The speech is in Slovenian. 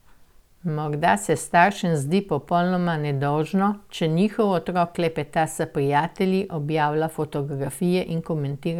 Morda se staršem zdi popolnoma nedolžno, če njihov otrok klepeta s prijatelji, objavlja fotografije in komentira